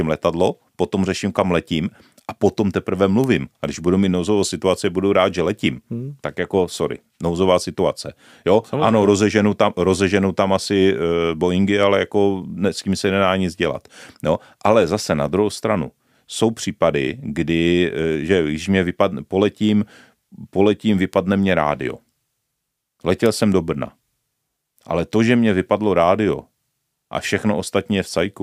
letadlo, potom řeším, kam letím a potom teprve mluvím. A když budu mít nouzovou situaci, budu rád, že letím. Hmm. Tak jako, sorry, nouzová situace. Jo, Samozřejmě. ano, rozeženu tam, rozeženu tam asi e, Boeingy, ale jako ne, s tím se nedá nic dělat. No, ale zase na druhou stranu, jsou případy, kdy, e, že když mě vypadne, poletím, poletím, vypadne mě rádio. Letěl jsem do Brna. Ale to, že mě vypadlo rádio a všechno ostatní je v cajku,